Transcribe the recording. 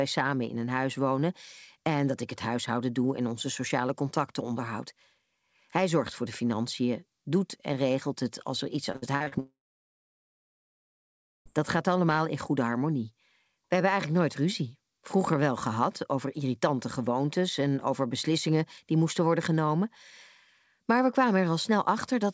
samen in een huis wonen en dat ik het huishouden doe en onze sociale contacten onderhoud. Hij zorgt voor de financiën, doet en regelt het als er iets aan het huis moet Dat gaat allemaal in goede harmonie. We hebben eigenlijk nooit ruzie. Vroeger wel gehad over irritante gewoontes en over beslissingen die moesten worden genomen. Maar we kwamen er al snel achter dat